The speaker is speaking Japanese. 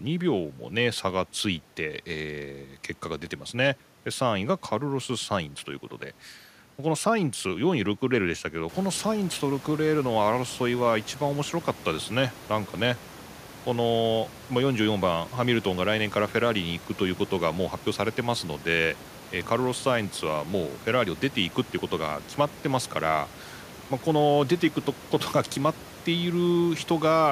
秒もね、差がついて、えー、結果が出てますね。で3位がカルロス・サインズということで、このサインツ、4位ルクレールでしたけど、このサインツとルクレールの争いは一番面白かったですね。なんかね、この、まあ、44番、ハミルトンが来年からフェラーリに行くということがもう発表されてますので、えー、カルロス・サインツはもうフェラーリを出ていくっていうことが決まってますから、まあ、この出ていくことが決まっている人が、